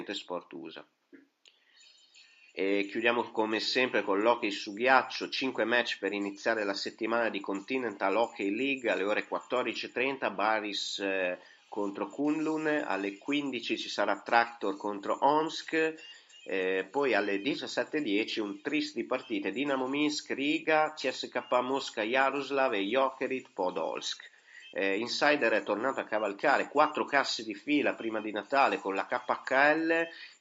Sport USA. E chiudiamo come sempre con l'hockey su ghiaccio, 5 match per iniziare la settimana di Continental Hockey League alle ore 14.30, Baris eh, contro Kunlun, alle 15 ci sarà Tractor contro Omsk, eh, poi alle 17.10 un tris di partite Dinamo Minsk, Riga, CSK Mosca, Jaroslav e Jokerit Podolsk. Eh, Insider è tornato a cavalcare 4 casse di fila prima di Natale con la KHL,